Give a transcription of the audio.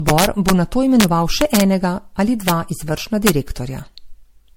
odbor bo nato imenoval še enega ali dva izvršna direktorja.